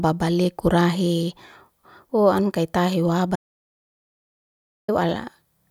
ababaleku rahi. O ankaitahi wabala lehu ala